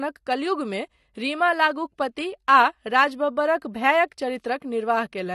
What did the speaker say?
कलयुगमे रीमा लागूक पति आ राज बब्बरक भायक चरित्रक निर्वाह